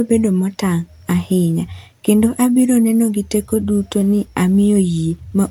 bedo motang' ahinya kendo abiro neno gi tekona duto ni amiyo yie ma